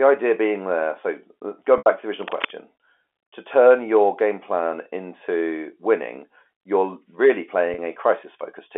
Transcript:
idea being there, so uh, going back to the original question, to turn your game plan into winning, you're really playing a crisis focused